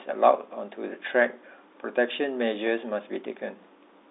allowed onto the track protection measures must be taken